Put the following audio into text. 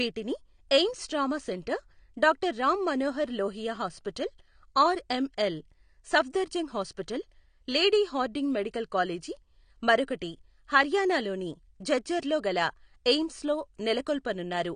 వీటిని AIIMS trauma centre, doctor Ram Manohar Lohia hospital R ML, Safdarjung hospital, lady Hardinge medical college, మరొకటి హర్యానాలోని ఝఝ్ఝర్ లో గల ఎయిమ్స్లో నెలకొల్పనున్నారు.